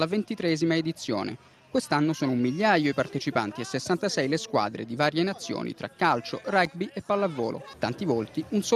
alla ventitresima edizione. Quest'anno sono un migliaio i partecipanti e 66 le squadre di varie nazioni tra calcio, rugby e pallavolo. Tanti volti, un solo